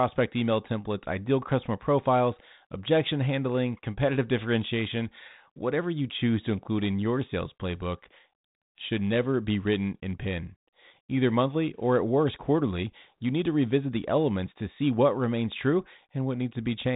prospect email templates, ideal customer profiles, objection handling, competitive differentiation, whatever you choose to include in your sales playbook should never be written in pen. Either monthly or at worst quarterly, you need to revisit the elements to see what remains true and what needs to be